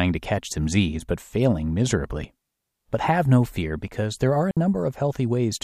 to catch some Z's but failing miserably. But have no fear because there are a number of healthy ways